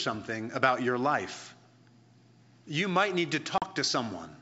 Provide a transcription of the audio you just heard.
something about your life. You might need to talk to someone